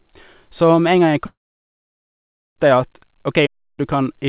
Så med en gang jeg kom skjønte jeg at OK du kan